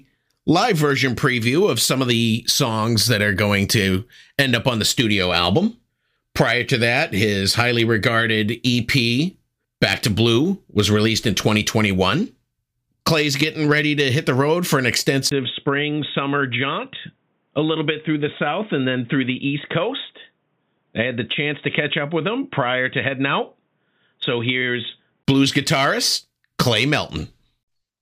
live version preview of some of the songs that are going to end up on the studio album. Prior to that, his highly regarded EP, Back to Blue, was released in 2021. Clay's getting ready to hit the road for an extensive spring summer jaunt, a little bit through the South and then through the East Coast. I had the chance to catch up with him prior to heading out. So here's blues guitarist Clay Melton.